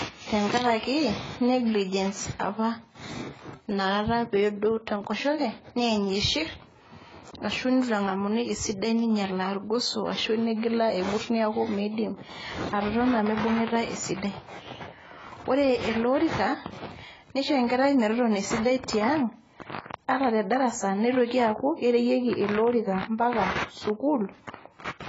tenkaraki negligence apa naata pee edou tenkoshoke, neeny iishir, ashu nitu engamuni esidai ninyiala irgoso ashu ninyiala emurs neeku miidim atotona mibungitae esidai. Wore ele orika, nisho enkerai metotona esidai tiang, ata te darasa nitoki aaku kereyieki iloorika ambaka sukuul,